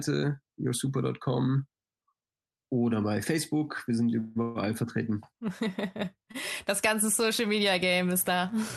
yoursuper.com oder bei Facebook. Wir sind überall vertreten. das ganze Social Media Game ist da.